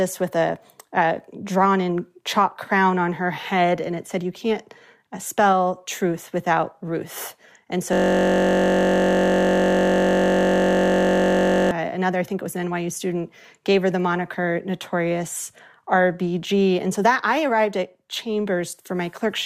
with a uh, drawn in chalk crown on her head, and it said, "You can't uh, spell truth without Ruth." And so another, I think it was an NYU student, gave her the moniker Notorious RBG. And so that I arrived at Chambers for my clerkship